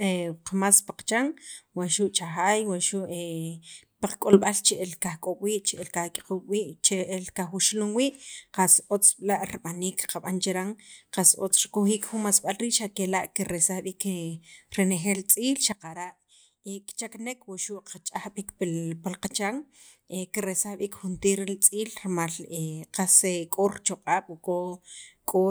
qamas pi qa chan waxu' cha jaay waxu' pi qak'olb'al che'el qajk'ob' wii', che'el kajk'ioyoqob' wii', che'el kajuxulun wii', qas otz b'la' rib'aniik kab'an chiran qas otz rikojiil jun masb'al rii', xa' kela' kirelsaj b'iik renejeel tz'iil xaqara' kichakanek wuxu' qach'aj b'iik pil qachan kirelsaj b'iik juntir li tz'iil rimal qas k'o richoq'ab' k'o k'o